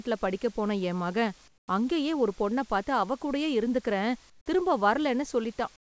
படிக்கப் போன என் மகன் அங்கேயே ஒரு பொண்ண பாத்து அவ கூடயே இருந்துக்குறேன், திரும்ப வரலேன்னு சொல்லிட்டான்.